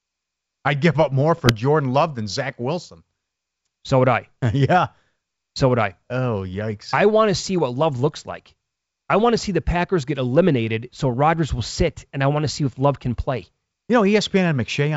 I'd give up more for Jordan Love than Zach Wilson. So would I. yeah. So would I. Oh, yikes. I want to see what Love looks like. I want to see the Packers get eliminated so Rodgers will sit, and I want to see if Love can play. You know, ESPN had McShay